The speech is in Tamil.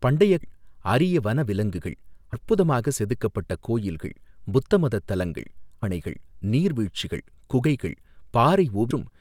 பண்டைய அரிய வனவிலங்குகள், அற்புதமாகச் செதுக்கப்பட்ட கோயில்கள், புத்த மதத் தலங்கள், அரண்மனைகள், நீர்வீழ்ச்சிகள், குகைகள், பாறை மற்றும்